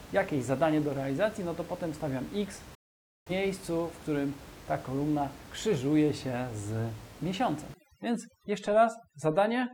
jakieś zadanie do realizacji, no to potem stawiam X miejscu, w którym ta kolumna krzyżuje się z miesiącem. Więc jeszcze raz zadanie